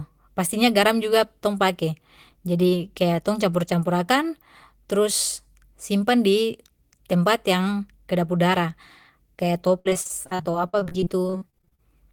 pastinya garam juga tong pake jadi kaya tong campur campur akan trus simpan di tempat yang kedap udara kaya toples ato apa begitu,